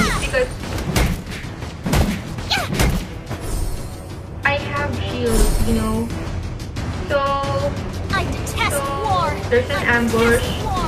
because I have shields, you know. So I detest war. There's an ambush.